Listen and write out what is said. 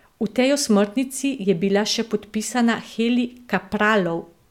V tej osmrtnici je bila še podpisana Heli Kapralov,